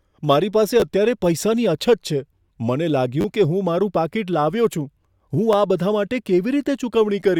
મારી પાસે અત્યારે પૈસાની અછત છે, મને લાગ્યું કે હું મારું પાકીટ લાવ્યો છું. હું આ બધા માટે કેવી રીતે ચૂકવણી